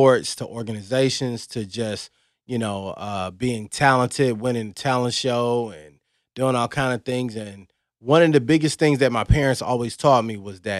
sports to organizations to just, you know, uh, being talented, winning the talent show and doing all kind of things. And one of the biggest things that my parents always taught me was that